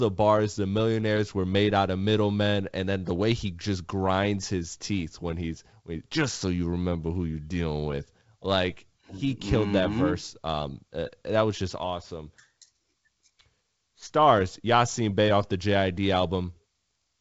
the bars, the millionaires were made out of middlemen, and then the way he just grinds his teeth when he's when, just so you remember who you're dealing with. Like he killed mm-hmm. that verse. Um, uh, that was just awesome. Stars, Yasiin Bey off the JID album.